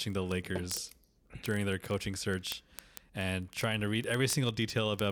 the Lakers during their coaching search and trying to read every single detail about